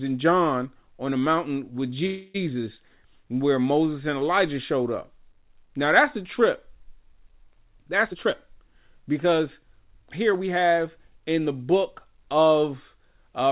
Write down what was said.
and John on the mountain with Jesus where Moses and Elijah showed up. Now that's a trip. That's a trip because here we have in the book of uh,